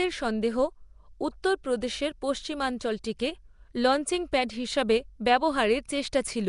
সন্দেহ, উত্তরপ্রদেশের পশ্চিমাঞ্চলটিকে লঞ্চিং প্যাড হিসাবে ব্যবহারের চেষ্টা ছিল